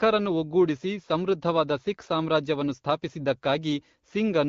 ಸಿಖ್ಖರನ್ನು ಒಗ್ಗೂಡಿಸಿ, ಸಮೃದ್ಧವಾದ ಸಿಖ್ ಸಾಮ್ರಾಜ್ಯವನ್ನು ಸ್ಥಾಪಿಸಿದ್ದಕ್ಕಾಗಿ ಸಿಂಗ್ಅನ್ನು